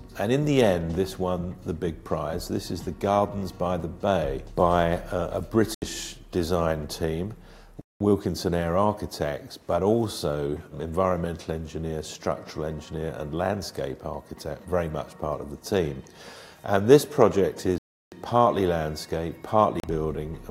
And in the end, this won the big prize. This is the Gardens by the Bay by uh, a British design team Wilkinson Eyre architects, but also environmental engineer, structural engineer, and landscape architect, very much part of the team. And this project is partly landscape, partly building,